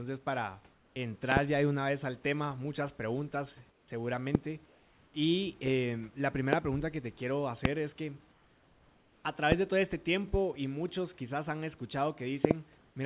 Entonces, para entrar ya de una vez al tema, muchas preguntas seguramente. Y em, la primera pregunta que te quiero hacer es que a través de todo este tiempo y muchos quizás han escuchado que dicen,